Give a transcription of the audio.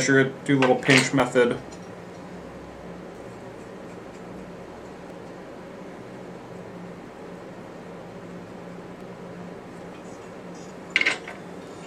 it, do a little pinch method.